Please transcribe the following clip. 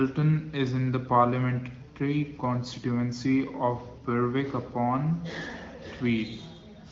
Bilton is in the parliamentary constituency of Berwick-upon-Tweed.